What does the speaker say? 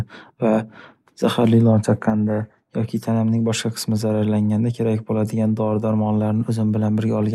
va zaharli ilon chaqqanda, yoki tanamning boshqa qismi zararlanganda kerak bo’ladigan dori-darmonlarni o’zim bilan birga